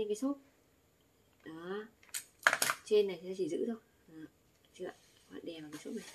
lên cái xốp đó trên này chúng ta chỉ giữ thôi đó. chưa ạ đè vào cái xốp này